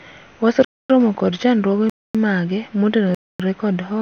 waseromo kod chandruoge mage motenore kod